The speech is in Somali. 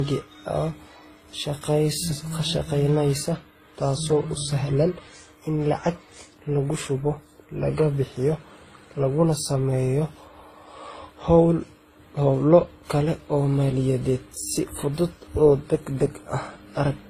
oo shaqaynaysa, taasoo u sahlaysa in lacag lagu shubo, laga bixiyo, laguna sameeyo howlo kale oo maaliyadeed si fudud oo degdeg ah. Aragti